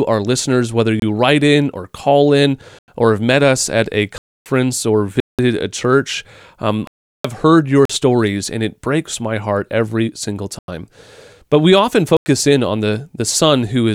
our listeners, whether you write in or call in or have met us at a conference or visited a church. Um, have heard your stories and it breaks my heart every single time. But we often focus in on the, the son who